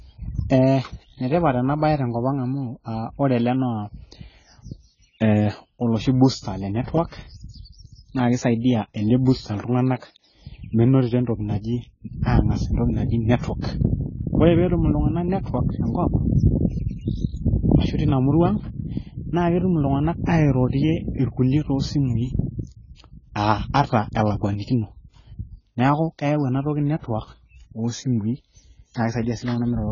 ee enetipat ena bae tenkop ang amu ee ore ele naa oloshi booster le network naa kisaidia ele booster iltunganak menotito entoki naji network. ore petum iltunganak network tenkop ashu tina murrua naa ketum iltunganak airorie irkulie tosimui aa ata elakwanikino neaku keyau ena toki network osimui